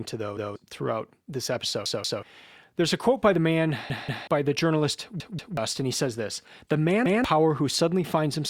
to those throughout this episode. There's a quote by the man by the journalist Ward Just, and he says this The man of power who suddenly finds himself